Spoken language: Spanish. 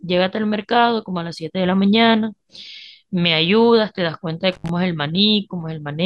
llégate al mercado como a las 7 de la mañana, me ayudas, te das cuenta de cómo es el maní, cómo es el manejo,